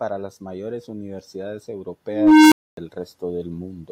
para las mayores universidades europeas del resto del mundo.